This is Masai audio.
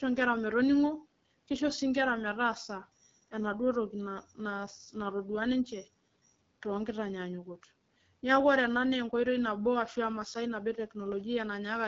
inkera metoning'o kisho sii inkera metaasa enaduo toki naa naas natodua ninche tonkitanyaanyukot niaku ore ena nenkoitoi nabo ashu emasai nabo teknolojia nanyaakaki